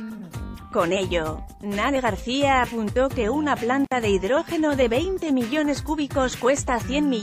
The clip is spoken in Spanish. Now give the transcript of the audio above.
con ello. Nane García apuntó que una planta de hidrógeno de 20 millones cúbicos cuesta 100